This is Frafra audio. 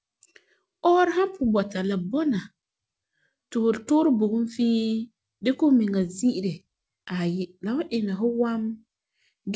Ɔɔrɔ san pugum bɔta la bɔna ti fu yu'urɛ bugum fii dikɛ fumiŋa zi'ire ayi, la wan ana fu wam